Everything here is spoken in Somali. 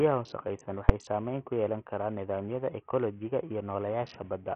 Biyaha wasakhaysan waxay saameyn ku yeelan karaan nidaamyada ekoolojiga iyo nooleyaasha badda.